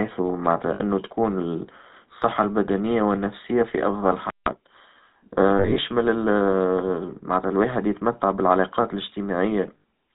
حيث معنتها إنو تكون الصحة البدنية والنفسية في أفضل حال، يشمل ال معناتها الواحد يتمتع بالعلاقات الاجتماعية